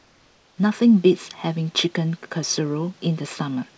nothing beats having Chicken Casserole in the summer